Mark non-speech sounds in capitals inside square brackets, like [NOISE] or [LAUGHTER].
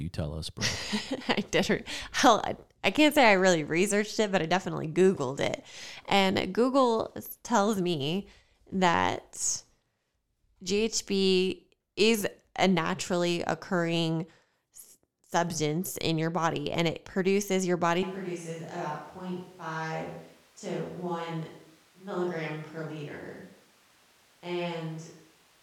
tell us, bro. [LAUGHS] I did. Hell, I, I can't say I really researched it, but I definitely Googled it, and Google tells me that GHB is a naturally occurring substance in your body, and it produces your body produces about 0.5 to one milligram per liter, and